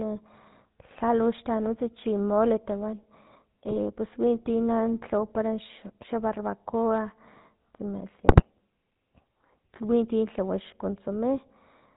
lhaluxtanunts chi mole tawan, pus winti lhawa parax xa- xa barbacoa tsamalhi winti lhawa xconsome,